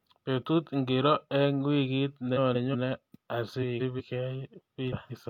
Betut ngiro eng wiikit nenyone asipikea pisaa